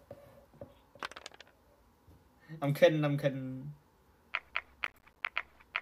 I'm kidding, I'm kidding.